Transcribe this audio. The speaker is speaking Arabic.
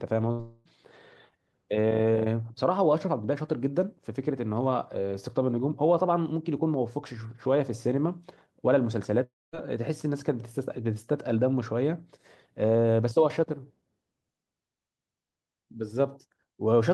فاهم قصدي آه، بصراحه هو اشرف عبد الباقي شاطر جدا في فكره ان هو آه، استقطاب النجوم هو طبعا ممكن يكون ما وفقش شو- شويه في السينما ولا المسلسلات وكده تحس الناس كانت بتستس- بتستثقل دمه شويه آه، بس هو شاطر بالظبط وشاطر